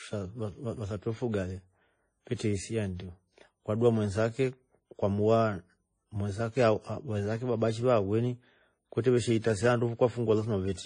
vasa twefuga vetre hisia ndio, ukadua mwensake ukamuwaa wensake labda shi awoni kwetre itra se andu fo ukafungua lasima ve